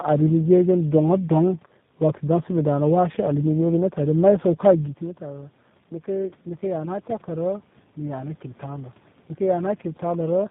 ari mi ge gen doŋ a doŋ wakati daŋsə mi danə wase ali mi gegen netari may səw ka gitə netarirə mikə mikə yanə a tekərə mi yanə kil talə mikə yanə kil talərə